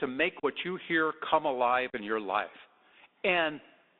to make what you hear come alive in your life and